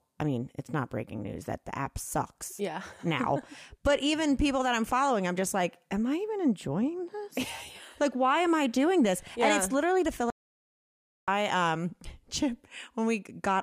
I mean, it's not breaking news that the app sucks. Yeah. now. But even people that I'm following, I'm just like, am I even enjoying this? like, why am I doing this? Yeah. And it's literally to fill I um Chip, when we got